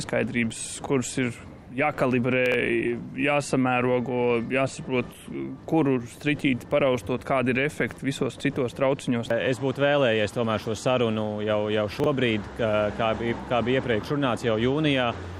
neskaidrības, kuras ir jākalibrē, jāsamērogo, jāsaprot, kuru striķīti paraustot, kāda ir efekta visos citos trauciņos. Es būtu vēlējies tomēr šo sarunu jau, jau šobrīd, kā, kā bija iepriekš runāts, jau jūnijā.